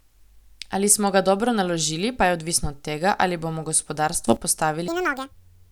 Ali smo ga dobro naložili, pa je odvisno od tega, ali bomo gospodarstvo postavili na noge.